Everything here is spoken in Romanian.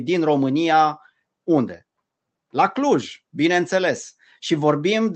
din România, unde? La Cluj, bineînțeles. Și vorbim